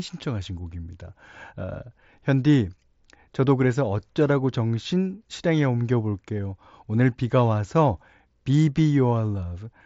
신청하신 곡입니다. 어, 현디 저도 그래서 어쩌라고 정신 실행에 옮겨볼게요. 오늘 비가 와서 비비 요얼 러브